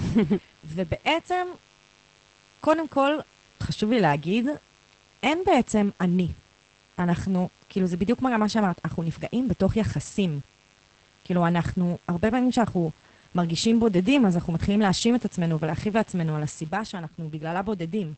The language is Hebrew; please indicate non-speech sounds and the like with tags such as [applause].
[laughs] ובעצם, קודם כל, חשוב לי להגיד, אין בעצם אני. אנחנו, כאילו, זה בדיוק מה שאמרת, אנחנו נפגעים בתוך יחסים. כאילו, אנחנו, הרבה פעמים כשאנחנו מרגישים בודדים, אז אנחנו מתחילים להאשים את עצמנו ולהכאיב לעצמנו על הסיבה שאנחנו בגללה בודדים.